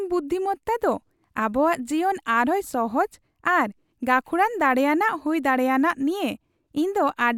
ᱵᱩᱫᱫᱷᱤᱢᱚᱛᱛᱟ ᱫᱚ ᱟᱵᱚᱣᱟᱜ ᱡᱤᱭᱚᱱ ᱟᱨᱦᱚᱸᱭ ᱥᱚᱦᱚᱡ ᱟᱨ ᱜᱟᱹᱠᱷᱩᱲᱟᱱ ᱫᱟᱲᱮᱭᱟᱱᱟᱜ ᱦᱩᱭ ᱫᱟᱲᱮᱭᱟᱱᱟᱜ ᱱᱤᱭᱟᱹ ᱤᱧ ᱫᱚ